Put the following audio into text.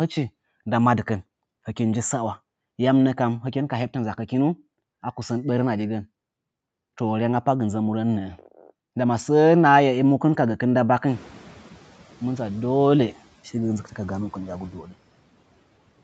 Hɨchi nda madɨkɨn, hɨkin nji sawau yami nəkam hɨkin ka heɓtə nzakəkin nuu? Aku sən ɓarən adigən? To ryangapagɨ nzə murən nəə. Ndama səə nahaya i mukɨn nda bakin ka gəkɨn, mɨ nza dolə shigɨ ɨnzɨkɨtəa ganuu gagu dɨnoɗə.